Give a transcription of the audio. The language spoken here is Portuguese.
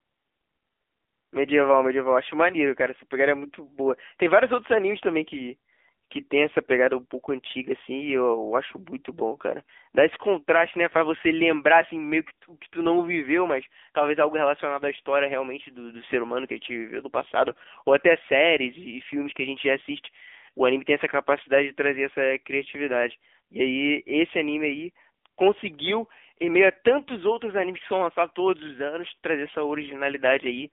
Medieval, medieval. Acho maneiro, cara. Essa pegada é muito boa. Tem vários outros animes também que, que tem essa pegada um pouco antiga, assim, e eu, eu acho muito bom, cara. Dá esse contraste, né? Faz você lembrar, assim, meio que tu, que tu não viveu, mas talvez algo relacionado à história realmente do, do ser humano que a gente viveu do passado, ou até séries e, e filmes que a gente já assiste. O anime tem essa capacidade de trazer essa criatividade. E aí, esse anime aí. Conseguiu em meio a tantos outros animes que são lançados todos os anos, trazer essa originalidade aí